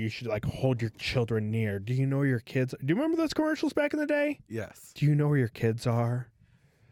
you should like hold your children near. Do you know your kids? Do you remember those commercials back in the day? Yes. Do you know where your kids are?